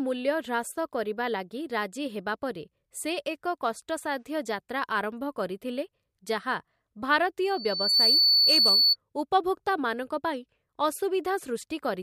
ମୂଲ୍ୟ ହ୍ରାସ କରିବା ଲାଗି ରାଜି ହେବା ପରେ ସେ ଏକ କଷ୍ଟସାଧ୍ୟ ଯାତ୍ରା ଆରମ୍ଭ କରିଥିଲେ, ଯାହା ଭାରତୀୟ ବ୍ୟବସାୟୀ ଏବଂ ଉପଭୋକ୍ତାମାନଙ୍କ ପାଇଁ ଅସୁବିଧା ସୃଷ୍ଟି